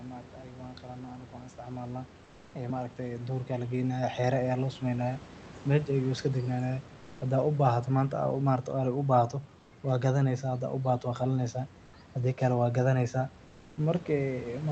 ahaan caalamka, gaar ahaan goobaha qaaliga ah sida degaannada koonfurta, waana noolayaal aan lahayn wax xoogaa adag oo ay ku noolaadaan beeraha iyo dooxooyinka, waxayna leeyihiin dhaqan aad u wanaagsan